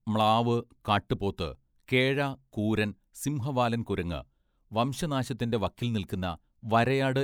മ്ലാവ് കാട്ടുപോത്ത് കേഴ കൂരൻ സിംഹവാലൻ കുരങ്ങ് വംശനാശത്തിന്റെ വക്കിൽ നിൽക്കുന്ന വരയാട്